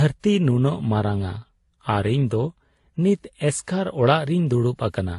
ᱫᱷᱟᱹᱨᱛᱤ ᱱᱩᱱᱟᱹᱜ ᱢᱟᱨᱟᱝᱼᱟ ᱟᱨ ᱤᱧᱫᱚ ᱱᱤᱛ ᱮᱥᱠᱟᱨ ᱚᱲᱟᱜ ᱨᱤᱧ ᱫᱩᱲᱩᱵ ᱟᱠᱟᱱᱟ